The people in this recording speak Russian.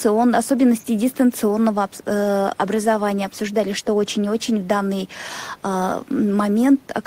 особенности дистанционного э, образования обсуждали, что очень-очень в данный э, момент